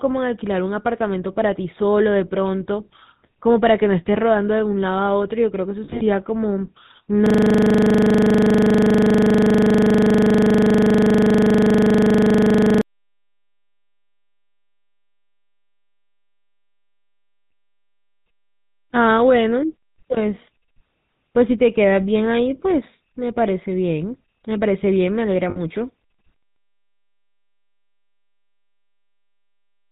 como en alquilar un apartamento para ti solo de pronto, como para que no estés rodando de un lado a otro? Yo creo que eso sería como un- una Ah, bueno, pues Pues si te quedas bien ahí, pues me parece bien. Me parece bien, me alegra mucho.